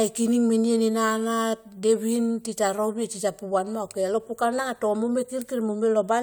e kining menien ena na devin tita rovie ti ta puvan ma. Ok alo pukana nga tome kirkir mome lo bale